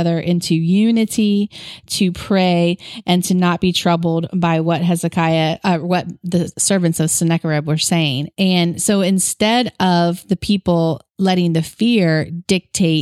into unity to pray and to not be troubled by what Hezekiah uh, what the servants of Sennacherib were saying and so instead of the people letting the fear dictate